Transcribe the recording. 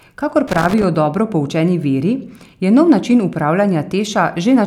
Kakor pravijo dobro poučeni viri, je nov način upravljanja Teša že